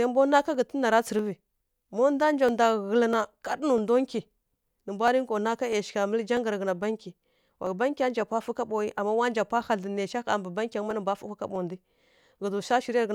swai mbwa nwa ká ghǝtǝn nara tsǝrǝvǝ. Má ndwa nja ndwa ghǝlǝ na kar nǝ ndwa nkyi, nǝ mbwa rǝ ngga nwa ka ˈyashigha mǝlǝ janga rǝghǝn bankyi. Bankya nja pwa fǝ kaɓowu ama wa nja pwa hadlǝn naisha ƙha mbǝ bankyangǝ má nǝ mbwa fǝhwi kaɓo ndwi. Ghǝzǝ swa shirǝ ya